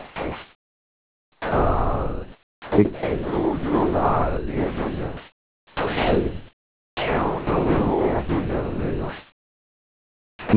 gĩkĩ gĩkĩ Macini